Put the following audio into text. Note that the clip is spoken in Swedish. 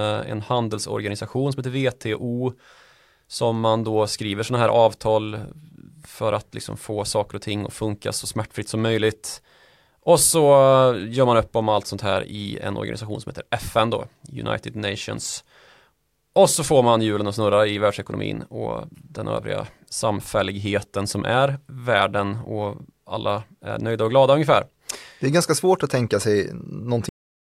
eh, en handelsorganisation som heter WTO som man då skriver sådana här avtal för att liksom få saker och ting att funka så smärtfritt som möjligt. Och så gör man upp om allt sånt här i en organisation som heter FN då, United Nations. Och så får man hjulen att snurra i världsekonomin och den övriga samfälligheten som är världen och alla är nöjda och glada ungefär. Det är ganska svårt att tänka sig någonting